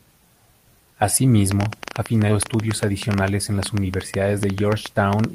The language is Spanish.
Así mismo, ha finalizado estudios adicionales en las Universidades de Georgetown